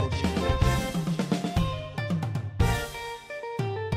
general.